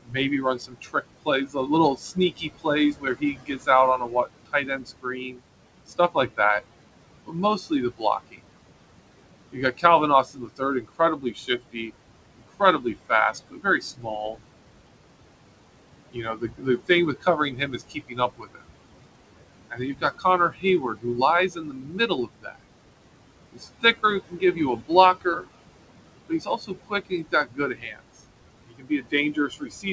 maybe run some trick plays, a little sneaky plays where he gets out on a what tight end screen, stuff like that. But mostly the blocking. You got Calvin Austin the third, incredibly shifty, incredibly fast, but very small. You know, the the thing with covering him is keeping up with him. And then you've got Connor Heyward, who lies in the middle of that, who's thicker, who can give you a blocker, but he's also quick and he's got good hands. He can be a dangerous receiver if